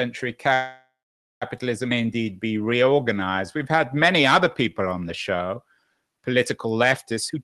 century capitalism indeed be reorganized. We've had many other people on the show political leftists who